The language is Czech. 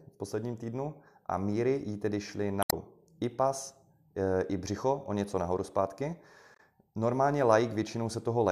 v posledním týdnu a míry jí tedy šly nahoru. I pas, eh, i břicho o něco nahoru zpátky normálně laik většinou se toho